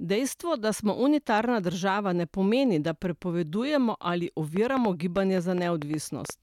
Dejstvo, da smo unitarna država, ne pomeni, da prepovedujemo ali oviramo gibanja za neodvisnost.